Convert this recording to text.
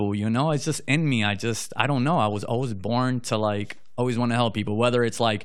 you know? It's just in me. I just, I don't know. I was always born to like, always want to help people, whether it's like,